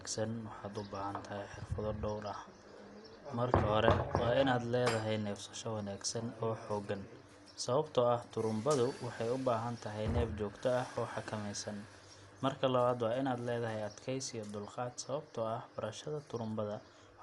wanagsan waxad ubaxantaxay xirfado dowr ah, marka xore wa inad ledaxay nefsasho wanagsan oo xoogan, sawabto ah turumbadu waxay ubaxantaxay neef jogto ah oo xakameysan, marka lawad wa inad ledaxay adkeysi iyo dulqaat, sawabto ah barashadu turumbada